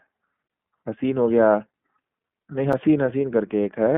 हसीन हो गया नहीं हसीन हसीन करके एक है